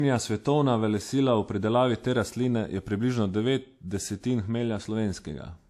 svetovna velesila v pridelavi te rastline, je približno devet desetin hmelja slovenskega.